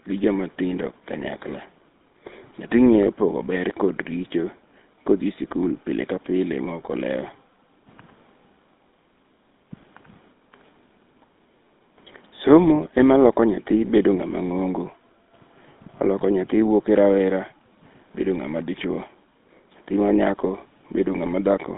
gi jomathindo kanyakla, nyathi nge'yo pogo ber kod richo kothi sikul pile kapile ma okolewo, somo ema loko nyathi bedo nga'ma ngo'ngo, oloko nyathi wuok e rawera to obedo nga'ma dichuo, nyathima nyako bedo nga'ma thako